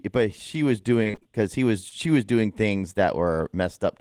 but she was doing because he was she was doing things that were messed up